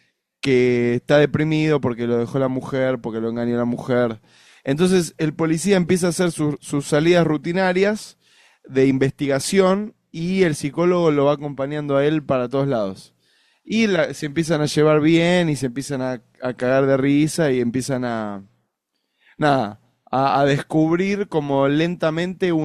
que está deprimido porque lo dejó la mujer, porque lo engañó la mujer. Entonces el policía empieza a hacer sus- sus salidas rutinarias de investigación y el psicólogo lo va acompañando a él para todos lados. Y la- se empiezan a llevar bien y se empiezan a, a cagar de risa y empiezan a, nada, a, a descubrir como lentamente